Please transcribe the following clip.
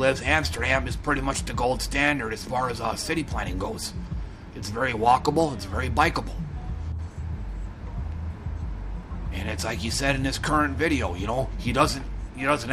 lives, Amsterdam, is pretty much the gold standard as far as uh, city planning goes. It's very walkable, it's very bikeable it's like you said in this current video, you know, he doesn't he doesn't